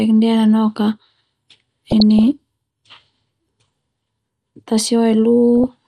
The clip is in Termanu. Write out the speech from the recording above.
ndia nanok a ini tasioe lu